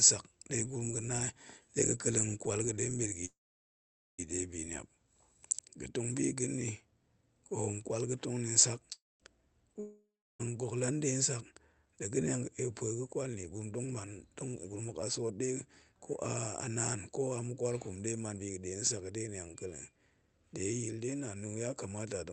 sak ɗe gurum ga̱na ɗega̱ kelleng kwal ga̱ɗe mɓet ga̱yi de biniap, ga̱tong biga̱n nni, ga̱ hoom kwal ga̱tong nni nsak ndang gok la nɗer nsak la ganiang ga̱ eep pue ga̱ ga̱kwal nni gurum tong man, gurum hok a tsoot ɗe, ko a naan ko a makwarkun ɗe man biga̱ ɗe nsak ko niang ga̱ kelleng, de yil de n'aan ya kamata